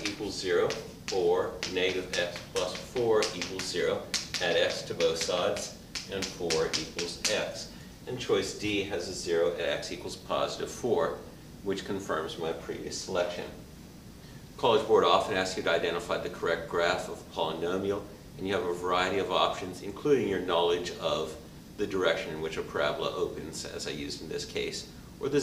equals 0 or negative x plus 4 equals 0. Add x to both sides, and 4 equals x. And choice D has a 0 at x equals positive 4 which confirms my previous selection. College Board often asks you to identify the correct graph of a polynomial, and you have a variety of options, including your knowledge of the direction in which a parabola opens, as I used in this case, or the